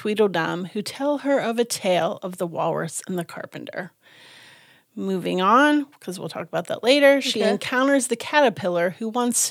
Tweedledum, who tell her of a tale of the walrus and the carpenter. Moving on, because we'll talk about that later, she encounters the caterpillar who wants